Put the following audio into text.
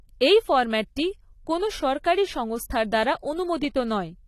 এই ফর্ম্যাটটি কোনও সরকারি সংস্থার দ্বারা অনুমোদিত নয়।